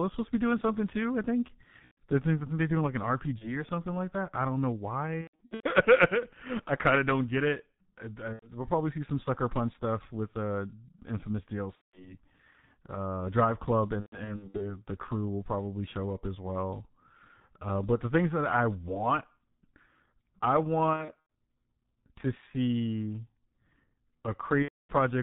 supposed to be doing something too. I think. They think, I think they're doing like an RPG or something like that. I don't know why. I kind of don't get it. Uh, we'll probably see some sucker punch stuff with uh, infamous DLC. Uh, Drive Club and and the the crew will probably show up as well. Uh, but the things that I want, I want to see a crazy Project